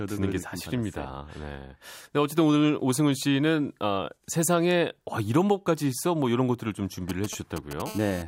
드는 게 사실입니다. 네. 네. 어쨌든 오늘 오승훈 씨는 어, 세상에 와, 이런 법까지 있어 뭐 이런 것들을 좀 준비를 해주셨다고요. 네,